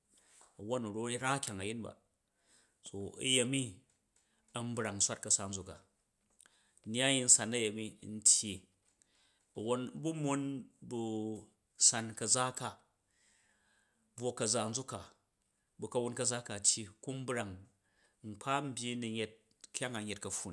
won u ra kyong a̱yin ba, so uyemi n brang u̱ swat ka̱sa nzak a nyai n yin nsan a̱yemi ntyi a̱won n ba mon bu san ka̱za̱ ka buwo ka̱za nzuk ka bu̱ ka̱wun ka̱za ka̱ tyi ku n brang nkpa n bgyi n yet kyang a n yet ka̱pffun